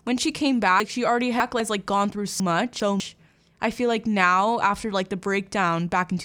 when she came back, like she already has like gone through so much. I feel like now after like the breakdown back in